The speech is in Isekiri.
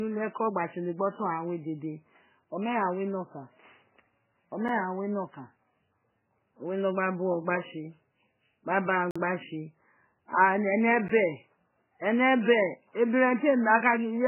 ulieko gba tse urun dede gbe omeghia we dede omeghan weo nokan omeghan we nokan we nogba buwo gba tse gba ka agha gba tse ene be ene be ebiren te a ka gin